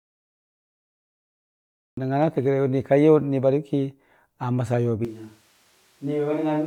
nəng nga natə gəri ki ni kalaʊ niba riyʊki a məsa yobi nya, nime ba nəngnga